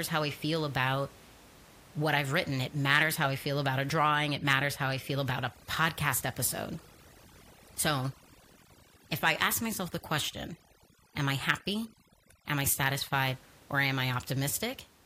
how I feel about what I've written. It matters how I feel about a drawing. It matters how I feel about a podcast episode. So if I ask myself the question, am I happy? Am I satisfied? Or am I optimistic?